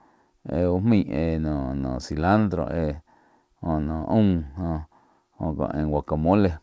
éh uh maih éh noh-noh cilandro éh jo noh aum joh en guacamole